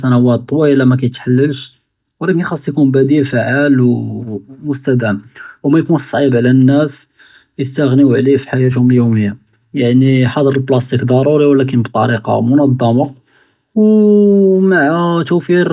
סְנִינַאת טְוִילָה מַא יִתְחַלַּש, וּלָקִין חַאס יְקוּן בַּדִּיל פְּעָאל וּמֻסְתַמַּר וּמַא יְקוּנֵש צְעִיב עַל אֶלְנַּאס יִסְתַעְנְיוּ עָלֵיהּ פִּי חַיַאתְהוּם אֶלְיֻומִיַּה, יַעְנִי חַדַר אֶלְפְּלַאסְטִיק דַּרּוּרִי וּלָקִין בְּטַרִיקַה מְנוּטַמָה וּמַע תַּוְפִיר